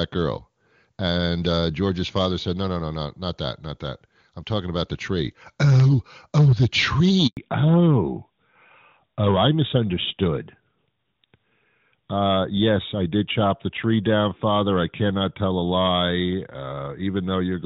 that girl. And uh, George's father said, No, no, no, no, not that, not that. I'm talking about the tree. Oh, oh, the tree. Oh. Oh, I misunderstood. Uh, yes, I did chop the tree down, Father. I cannot tell a lie. Uh, even though you're